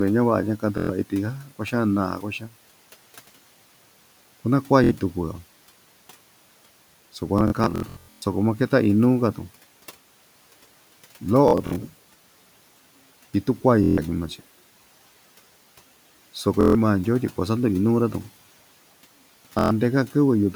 ñava'a ñaka'ndɨ va'a iti ja kua'a xan naa kua'a xaan kunakuayɨ tuku‑yo su kuanaka'ndɨ‑tun soko maketa inuuka‑tun lo'o‑tun itu kuayɨ katyi maa‑chi soko maa ndyoo tyi kuasanduu inuu‑ra tun ante‑ka kɨ'vɨ yutun